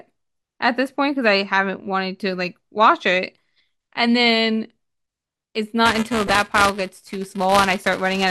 at this point because I haven't wanted to like wash it and then it's not until that pile gets too small and I start running out